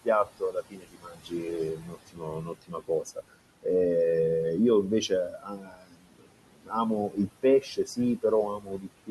piatto, alla fine ti mangi un ottimo- un'ottima cosa. Eh, io invece ah, mm, amo il pesce, sì, però amo di più